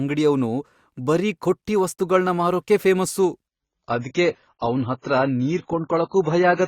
ಅಂಗಡಿಯವ್ನು ಬರೀ ಖೊಟ್ಟಿ ವಸ್ತುಗಳ್ನ ಮಾರೋಕೇ ಫೇಮಸ್ಸು, ಅದ್ಕೆ ಅವ್ನ್ ಹತ್ರ ನೀರ್ ಕೊಂಡ್ಕೊಳಕ್ಕೂ ಭಯಾಗತ್ತೆ